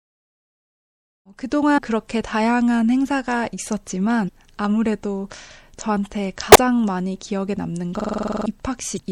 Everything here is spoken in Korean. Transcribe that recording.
그동안 그렇게 다양한 행사가 있었지만 아무래도 저한테 가장 많이 기억에 남는 입학식이었어요.